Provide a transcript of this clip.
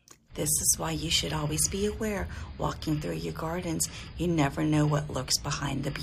This is why you should always be aware walking through your gardens. You never know what lurks behind the